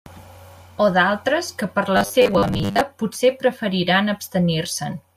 O d'altres que, per la seua mida, potser preferiran abstenir-se'n.